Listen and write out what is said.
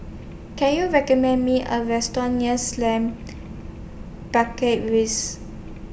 Can YOU recommend Me A Restaurant near Slim Barracks Rise